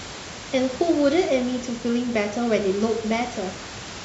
and who wouldn't admit to feeling better when they look better